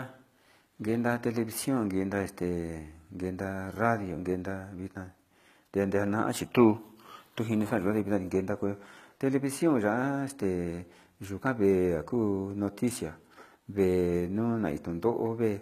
genda televisión genda este genda radio genda vixnat tena chitu tujinio yo ngenda television ya'a este yuu ka'a vée noticia vée nua tunde vée